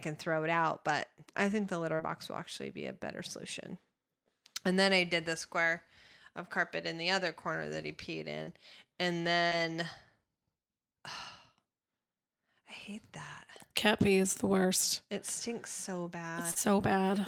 can throw it out. But I think the litter box will actually be a better solution. And then I did the square of carpet in the other corner that he peed in. And then oh, I hate that. Cat pee is the worst. It stinks so bad. It's so bad.